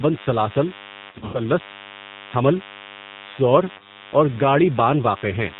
پابند سلاسل، مثلث، حمل، ثور اور گاڑی بان واقع ہیں.